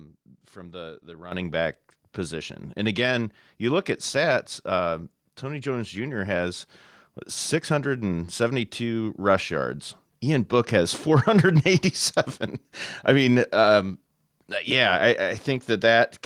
from the the running back position. And again, you look at stats. Uh, Tony Jones Jr. has 672 rush yards, Ian Book has 487. I mean, um, yeah, I, I, think that that